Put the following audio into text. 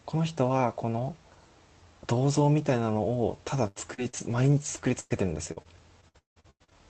この人はこの銅像みたいなのをただ作りつ毎日作り続けてるんですよ